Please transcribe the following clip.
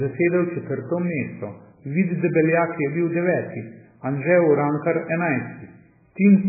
zasedel četrto mesto, Vid Debeljak je bil deveti, Anže Urankar enajsti, Tim